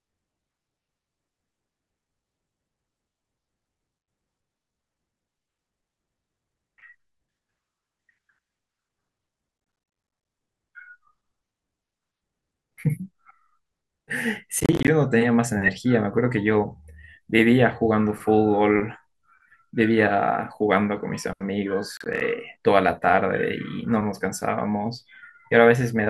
Sí, yo no tenía más energía. Me acuerdo que yo vivía jugando fútbol, vivía jugando con mis amigos eh, toda la tarde y no nos cansábamos. Y ahora a veces me